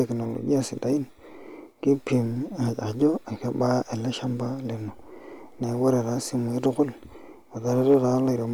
teknolojia sidain naa kiipim neyiolou ajo kebaa ele shamba lino , neeku ore taa simui tukul etareto taa ilaremok